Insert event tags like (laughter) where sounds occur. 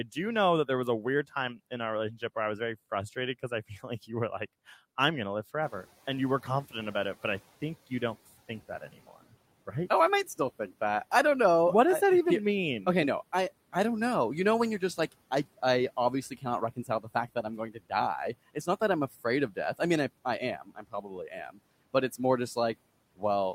do know that there was a weird time in our relationship where I was very frustrated because I (laughs) feel like you were like, "I'm gonna live forever," and you were confident about it, but I think you don't think that anymore right? Oh, I might still think that. I don't know. What does I, that even you, mean? Okay, no, I I don't know. You know when you're just like I I obviously cannot reconcile the fact that I'm going to die. It's not that I'm afraid of death. I mean, I I am. I probably am. But it's more just like, well,